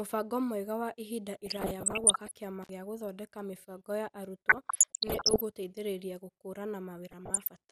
Mũbango mwega wa ihinda iraya wa gwaka Kĩama gĩa gũthondeka mĩbango ya arutwo nĩ ũgũteithĩrĩria gũkũũrana mawĩra ma bata.